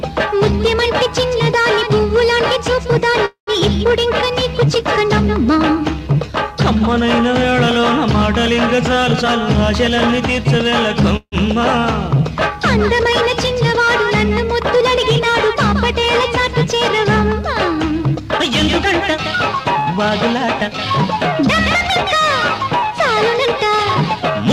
ముత్యమంటే చిన్నదాన్ని పువ్వు చూపు దాన్ని ఇప్పుడింకా నీకు చిక్కనమ్మా కమ్మనైన వేళలో నా ఇంకా చాలు చాలు ఆశలన్నీ తీర్చవేలకమ్మా అందమైన చిన్నవాడు నన్ను ముద్దులడిగినాడు పాపటేల చాటు చేరవమ్మా ఎందుకంట వాదులాట